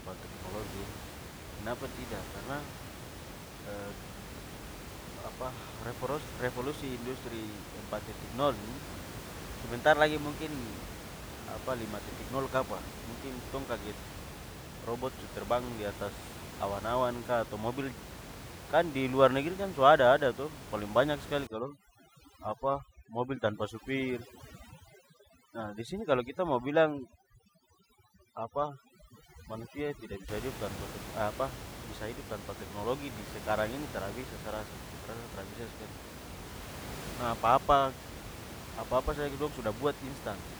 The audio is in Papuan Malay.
tanpa teknologi e. Kenapa tidak? Karna, apa revolusi industri empat titik nol nih sebentar lagi mungkin apa lima titik nol kapa. Mungkin tong kaget robot su terbang diatas awan-awan ka, atau mobil, kan di luar negri kan su ada-ada to? Paling banyak skali kalo apa mobil tanpa supir. Nah disini kalo kita mo bilang apa, manusia yang tidak bisa hidup tanpa apa bisa hidup tanpa teknologi di sekarang ini, tra bisa sa rasa! Sa rasa tra bisa skali! Karna apa-apa, apa-apa saja ketong sudah buat instan.